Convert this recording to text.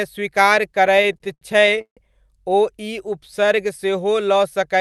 स्वीकार करैत छै ओ ई उपसर्ग सेहो लऽ सकैत